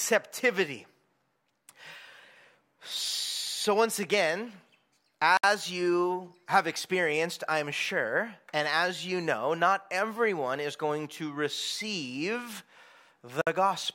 receptivity. So, once again, as you have experienced, I'm sure, and as you know, not everyone is going to receive the gospel.